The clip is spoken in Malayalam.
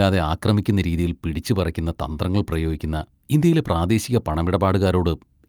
ആക്രമിക്കുന്ന രീതിയിൽ പിടിച്ച് പറിക്കുന്ന തന്ത്രങ്ങൾ പ്രയോഗിക്കുന്ന ഇന്ത്യയിലെ പ്രാദേശിക പണമിടപാടുകാരോട്